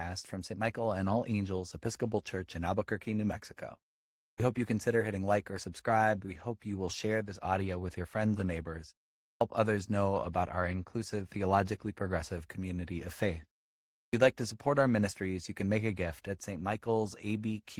from St. Michael and All Angels Episcopal Church in Albuquerque, New Mexico. We hope you consider hitting like or subscribe. We hope you will share this audio with your friends and neighbors. Help others know about our inclusive, theologically progressive community of faith. If you'd like to support our ministries, you can make a gift at stmichaelsabq.org.